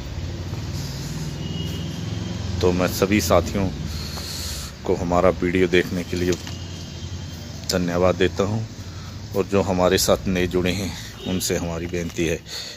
तो मैं सभी साथियों को हमारा वीडियो देखने के लिए धन्यवाद देता हूँ और जो हमारे साथ नए जुड़े हैं उनसे हमारी बेनती है